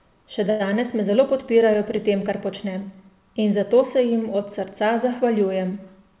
Še danes me zelo podpirajo pri tem, kar počnem, in za to se jim od srca zahvaljujem.